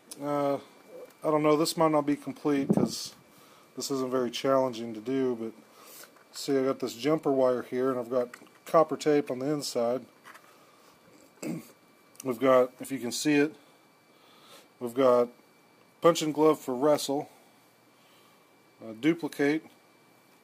uh, I don't know, this might not be complete because this isn't very challenging to do, but see I got this jumper wire here and I've got copper tape on the inside. we've got, if you can see it, we've got punching glove for wrestle, duplicate,